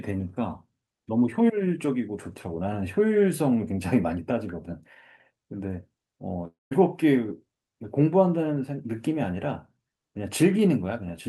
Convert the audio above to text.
되니까 너무 효율적이고 좋더라고. 나는 효율성을 굉장히 많이 따지거든. 근데, 어, 즐겁게 공부한다는 생- 느낌이 아니라 그냥 즐기는 거야. 그냥